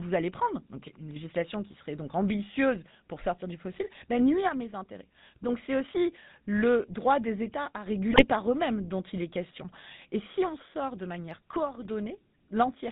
vous allez prendre, donc une législation qui serait donc ambitieuse pour sortir du fossile, ben, nuit à mes intérêts. Donc c'est aussi le droit des États à réguler par eux-mêmes dont il est question. Et si on sort de manière coordonnée l'entièreté